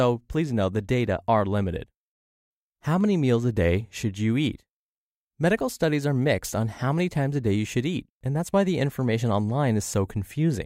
so please know the data are limited. How many meals a day should you eat? Medical studies are mixed on how many times a day you should eat, and that's why the information online is so confusing.